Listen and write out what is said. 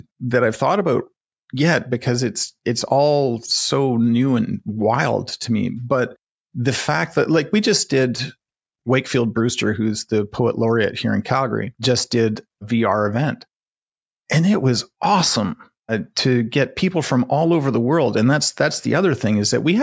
that I've thought about yet because it's it's all so new and wild to me. But the fact that like we just did Wakefield Brewster, who's the poet laureate here in Calgary, just did VR event, and it was awesome. Uh, to get people from all over the world and that's that's the other thing is that we